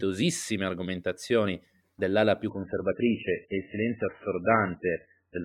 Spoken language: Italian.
pietosissime argomentazioni dell'ala più conservatrice e il silenzio assordante del